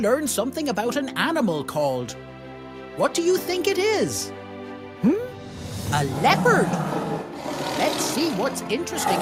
learn something about an animal called... What do you think it is? Hmm? A leopard. Let's see what's interesting